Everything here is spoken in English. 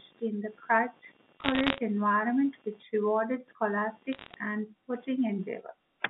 in the Christ College environment which rewarded scholastic and sporting endeavour.